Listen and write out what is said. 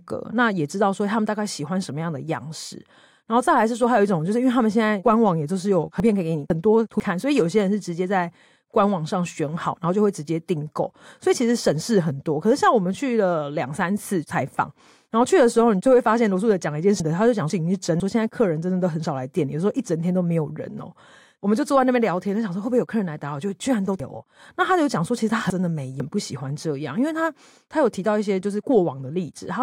格，那也知道说他们大概喜欢什么样的样式。然后再来是说，还有一种就是，因为他们现在官网也就是有很多图片可以给你看，所以有些人是直接在。官网上选好，然后就会直接订购，所以其实省事很多。可是像我们去了两三次采访，然后去的时候，你就会发现罗素的讲一件事情是真的。他就讲说，现在客人真的都很少来店里，有时候一整天都没有人哦。我们就坐在那边聊天，就想说会不会有客人来打扰？就居然都真的没有。那他有讲说，其实他很不喜欢这样，因为他他有提到一些就是过往的例子。他